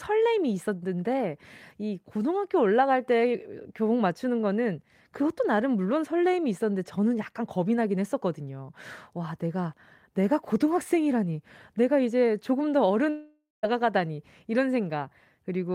설렘이 있었는데 이 고등학교 올라갈 때 교복 맞추는 거는 그것도 나름 물론 설렘이 있었는데 저는 약간 겁이 나긴 했었거든요. 와, 내가 내가 고등학생이라니. 내가 이제 조금 더어른의한 다가가다니. 이런 생각. 그리고